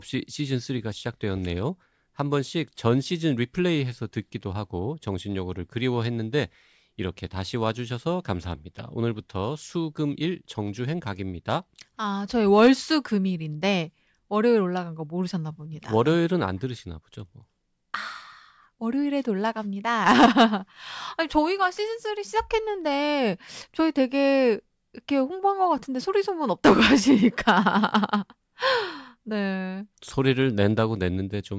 없이 시즌 3가 시작되었네요. 한 번씩 전 시즌 리플레이해서 듣기도 하고 정신요구를 그리워했는데 이렇게 다시 와주셔서 감사합니다. 오늘부터 수금일 정주행 각입니다. 아 저희 월수 금일인데 월요일 올라간 거 모르셨나 봅니다. 월요일은 안 들으시나 보죠. 뭐. 아 월요일에도 올라갑니다. 아니 저희가 시즌 3 시작했는데 저희 되게 이렇게 홍보한 것 같은데 소리 소문 없다고 하시니까. 네. 소리를 낸다고 냈는데 좀